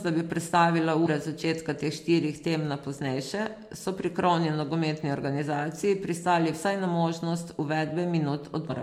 da bi prestavila ure začetka teh štirih tem na poznejše, so pri krovni nogometni organizaciji pristali vsaj na možnost uvedbe minut odmora.